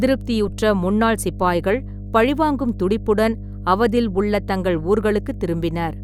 அதிருப்தியுற்ற முன்னாள் சிப்பாய்கள் பழிவாங்கும் துடிப்புடன் அவதில் உள்ள தங்கள் ஊர்களுக்குத் திரும்பினர்.